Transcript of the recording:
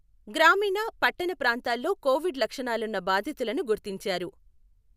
గ్రామీన, పట్టణ ప్రాంతాల్లో కోవిడ్ లక్షణాలున్న బాధితులను గుర్తించారు.